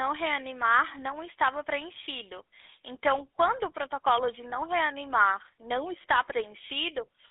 não reanimar não estava preenchido. Então, quando o protocolo de não reanimar não está preenchido,